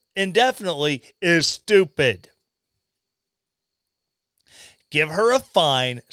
indefinitely is stupid. Give her a fine,